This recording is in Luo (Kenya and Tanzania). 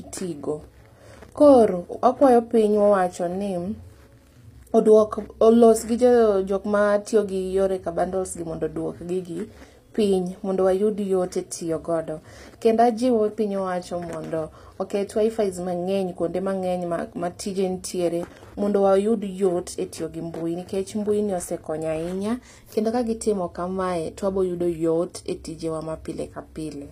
ti go. Koro , wakuayo piny owacho ni oduok, olos gi jok matiyo gi yore ka bundles gi mondo oduok gigi piny mondo wayud yot e tiyo godo. Kendo wajiwo piny owacho mondo oket wifi mangeny kuonde mangeny ma tije nitiere mondo wayud yot e tiyo gi mbui nikech mbui ni osekonyo ahinya kendo ka gitimokamae to wabo yudo yot e tijewa ma pile ka pile